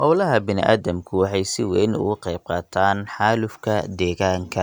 Hawlaha bani'aadamku waxay si weyn uga qaybqaataan xaalufka deegaanka.